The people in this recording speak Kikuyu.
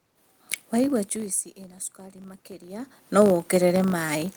Waigua njuici ĩna cukari makĩria no wongerere maaĩ